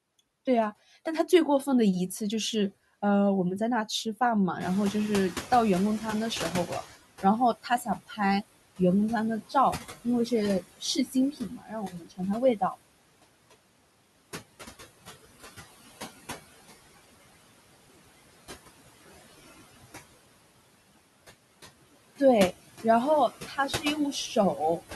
对啊，但他最过分的一次就是，呃，我们在那吃饭嘛，然后就是到员工餐的时候了，然后他想拍员工餐的照，因为是试新品嘛，让我们尝尝味道。对，然后他是用手，